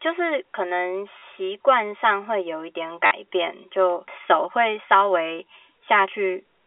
就是可能习惯上会有一点改变，就手会稍微下去